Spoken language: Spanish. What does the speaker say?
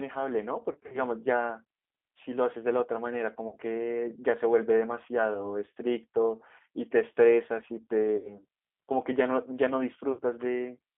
manejable, ¿no? Porque digamos ya si lo haces de la otra manera como que ya se vuelve demasiado estricto y te estresas y te como que ya no ya no disfrutas